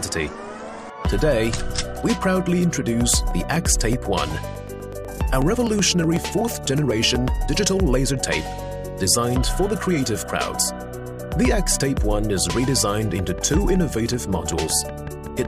Today, we proudly introduce the X-Tape 1, a revolutionary fourth-generation digital laser tape designed for the creative crowds. The X-Tape 1 is redesigned into two innovative modules, it